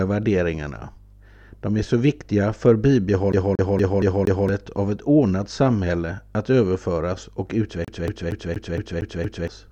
värderingarna. De är så viktiga för bibehållandet av ett ordnat samhälle att överföras och utvecklas.